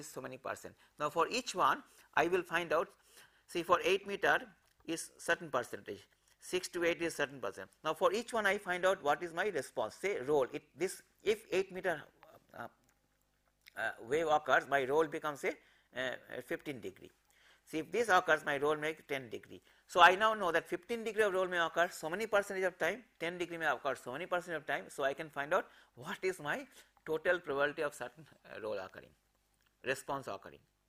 so many percent. Now for each one I will find out see for 8 meter is certain percentage 6 to 8 is certain percent. Now for each one I find out what is my response say roll it this if 8 meter uh, uh, wave occurs my roll becomes a uh, 15 degree See if this occurs my roll may 10 degree. So, I now know that 15 degree of roll may occur so many percentage of time, 10 degree may occur so many percentage of time. So, I can find out what is my total probability of certain uh, roll occurring, response occurring.